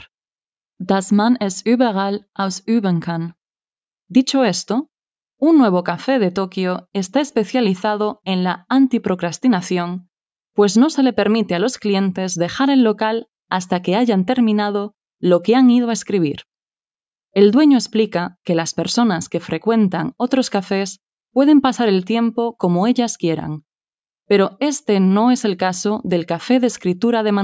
Das man es überall ausüben kann. Dicho esto, un nuevo café de Tokio está especializado en la antiprocrastinación, pues no se le permite a los clientes dejar el local hasta que hayan terminado lo que han ido a escribir. El dueño explica que las personas que frecuentan otros cafés pueden pasar el tiempo como ellas quieran, pero este no es el caso del café de escritura de